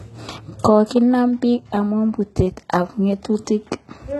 Kokenam piik amun putet ap ng'atutik